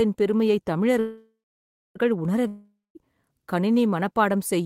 பெருமையை தமிழர்கள் உணரவே கணினி மனப்பாடம்